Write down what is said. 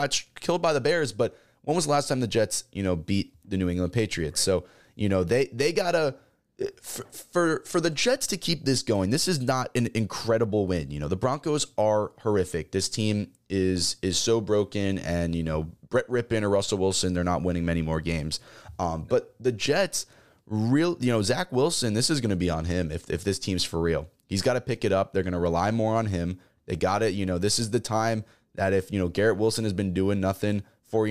got killed by the Bears. But when was the last time the Jets, you know, beat the New England Patriots? So, you know, they, they got to for, for the Jets to keep this going, this is not an incredible win. You know, the Broncos are horrific. This team is is so broken, and you know, Brett Rypien or Russell Wilson, they're not winning many more games. Um, but the Jets, real, you know, Zach Wilson, this is going to be on him if if this team's for real. He's got to pick it up. They're going to rely more on him. They got it. You know, this is the time that if you know Garrett Wilson has been doing nothing for you